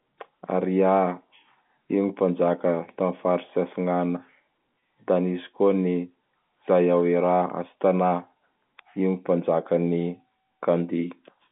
Aria, io gn Mpanjaka tam faritsy Atsignana; da nisy ny Zaiawera Astana, io n Mpanjakan'ny Kandy.